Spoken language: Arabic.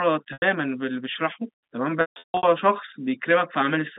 تماما باللي بيشرحه تمام بس هو شخص بيكرمك في اعمال السنه